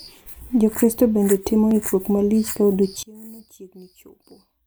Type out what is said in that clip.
Jokristo bende timo ikruok malich ka odieching` no chiegni chopo.